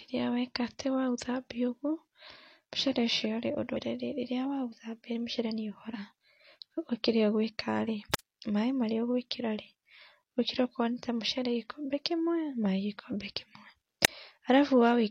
rĩrĩa wĩka atĩ waũthambia ũguo mũcere ũcio ũndũ mbere rĩrĩa waũthambia mũcere nĩ ũhoraga, ũguo kĩrĩa ũgwĩka maĩ marĩa ũgwĩkĩrarĩ wĩkĩre okorwo nĩ ta mũcere gĩkombe kĩmwe maĩ gĩkombe kĩmwe. Arabu wawĩkĩra